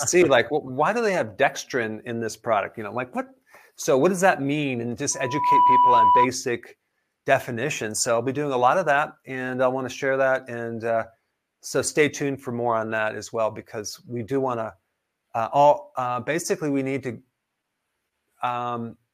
see like well, why do they have dextrin in this product? You know, like what? So what does that mean? And just educate people on basic definition. So I'll be doing a lot of that, and I want to share that. And uh, so stay tuned for more on that as well, because we do want to uh, all uh, basically we need to um,